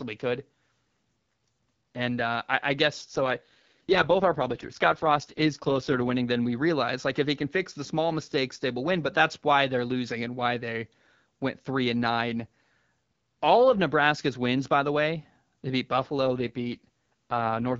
could. And uh, I, I guess so. I yeah, both are probably true. Scott Frost is closer to winning than we realize. Like if they can fix the small mistakes, they will win. But that's why they're losing and why they went three and nine all of Nebraska's wins, by the way, they beat Buffalo, they beat uh,